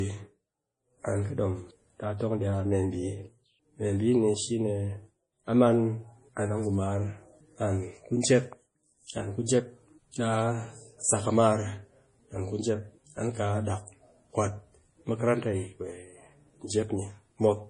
ji an kɨ dom ta tong ɗi a mee mbi, pe mbi ni shine a man an a ngu mar, an ku njep, an ku njep, ɗaa sak mar, an ku njep. An kaa kwat makaranta yi jep ni mop,